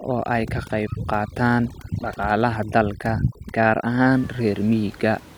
oo ay ka qayb qaataan dhaqaalaha dalka, gaar ahaan reer miyiga.